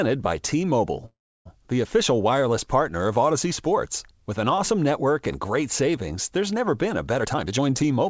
by T Mobile, the official wireless partner of Audacy Sports. With an awesome network and great savings, there's never been a better time to join T